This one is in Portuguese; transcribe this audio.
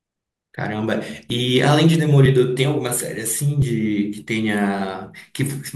Caramba. E além de Demolidor, tem alguma série assim de que tenha que